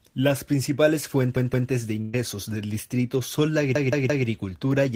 Las principales fuentes de ingresos del distrito son la agricultura y